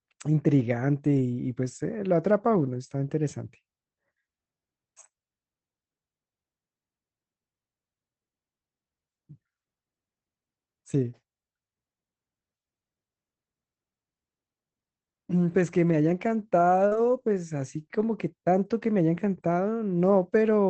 intrigante y, y, pues eh, lo atrapa a uno, está interesante. Sí. Mm, Pues que me haya encantado, pues así como que tanto que me haya encantado, no,